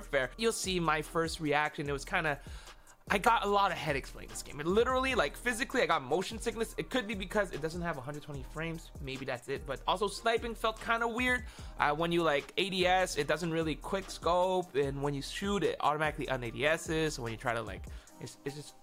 Warfare. You'll see my first reaction. It was kind of I got a lot of headaches playing this game. It literally, like physically, I got motion sickness. It could be because it doesn't have 120 frames. Maybe that's it. But also sniping felt kind of weird. Uh, when you like ADS, it doesn't really quick scope. And when you shoot, it automatically un-ADSs. So when you try to like, it's, it's just